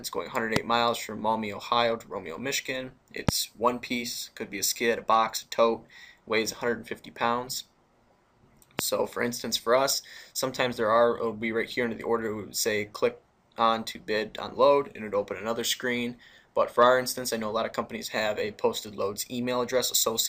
It's going 108 miles from Maumee, Ohio to Romeo, Michigan. It's one piece, could be a skid, a box, a tote, weighs 150 pounds. So for instance, for us, sometimes there are, it would be right here under the order, we would say click on to bid on load, and it would open another screen. But for our instance, I know a lot of companies have a posted loads email address associated